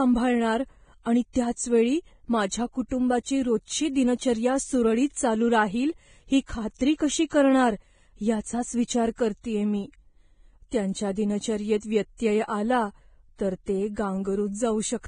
सांभाळणार आणि त्याचवेळी माझ्या कुटुंबाची रोजची दिनचर्या सुरळीत चालू राहील ही खात्री कशी करणार, याचाच विचार करतेय मी. त्यांच्या दिनचर्येत व्यत्यय आला तर ते गांगरून जाऊ